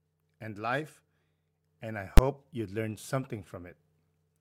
and life, and I hope you learn something from it.